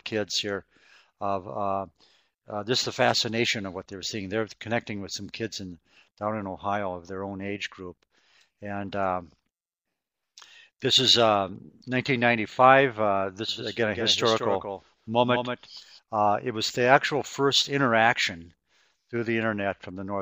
kids here of uh, uh, just the fascination of what they are seeing. They're connecting with some kids in, down in Ohio of their own age group. And um, this is 1995. Um, uh, this is again a historical moment. Uh, it was the actual first interaction through the internet from the North